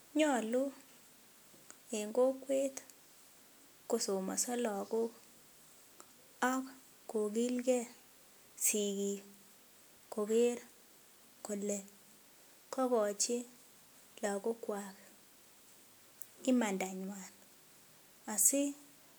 nyalu en kokwet kosomaso lagok ak kokil gei sigik Koger Kole kakachi lagok Kwak imanda ywan si